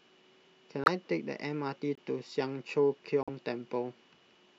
can I take the M R T to Siang Cho Keong Temple